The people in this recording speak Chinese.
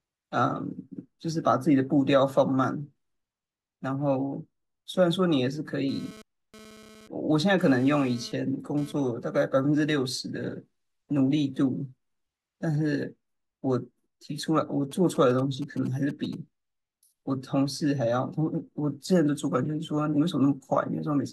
嗯，就是把自己的步调放慢，然后虽然说你也是可以。我我现在可能用以前工作大概百分之六十的努力度，但是我提出来我做出来的东西，可能还是比我同事还要同我之前的主管就是说你为什么那么快？你为什么每次